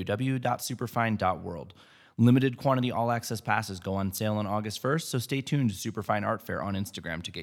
www.superfine.world. Limited quantity all access passes go on sale on August 1st, so stay tuned to Superfine Art Fair on Instagram to get